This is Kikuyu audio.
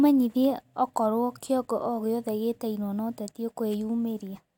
umenyĩthĩe ũkorwo kĩongo o giothe giitainio na uteti ukiyumiria